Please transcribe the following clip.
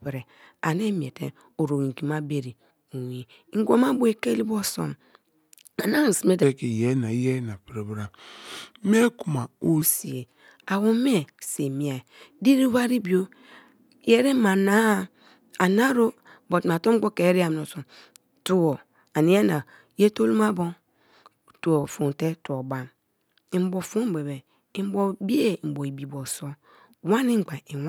Opri ani miete oringima beri owin ngima bo ekeli bosom ani sme te keiperna yerna pri bra me konba o sii mie diri wari bio yeri ma na-a, ania ania o but ma torugbo ke-erea menso tuo ania nia ye tolomabo tuo fom te tuo bam ini bo fom bebe mbo mie mbo ibibo so wanigba iwaen